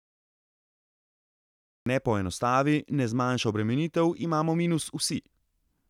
ne poenostavi, ne zmanjša obremenitev, imamo minus vsi.